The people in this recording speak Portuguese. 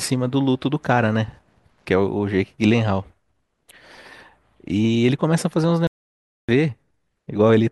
cima do luto do cara, né? Que é o o Jake Gyllenhaal. E ele começa a fazer uns ver. Igual ele